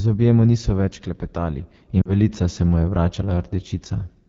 Zobje mu niso več šklepetali in v lica se mu je vračala rdečica.